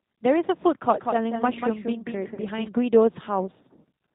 there is a food court selling Mushroom Beancurd behind Guido's house